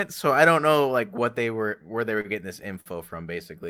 so i don't know like what they were where they were getting this info from basically